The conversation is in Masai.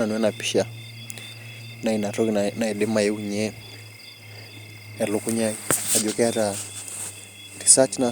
nanu e a pisha Nas inatoki naidim ayeu ninye, elukunya ai.sjo keeta research